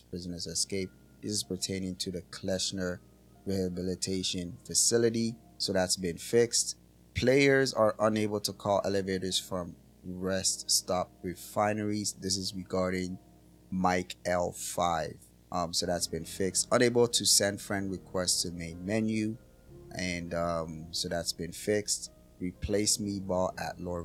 prisoners escape. This is pertaining to the Klescher rehabilitation facility, so that's been fixed. Players are unable to call elevators from rest stop refineries. This is regarding MIC-L5. Um, so that's been fixed. Unable to send friend requests to main menu. And um, so that's been fixed. Replace me ball at Lorville